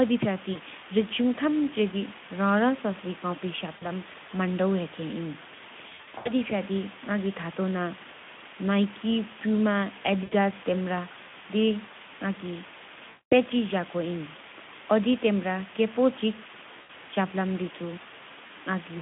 ཨོ་དི་ ཕཡ་ཏི་ རིག་གཟུང་ ཐམ་ཅེ་ ལོ་ རང་རང་ བསོ་སི་ ཤབས་གླམ་ ཧེ། ཨོ་དི་ ཕཡ་ཏི་ ནི་ཀེ་ ཕུ་མ་ དེ་ཆོ་ ང་གི་ པཻ་ ཅི་ ལྔ་ཀོ་ ཨིནན་ ཨོ་དེ་ མ་ཐའ་ ང་གི་ ཤབས་གླམ་ ཀེ་པོང་ གོར་ལས་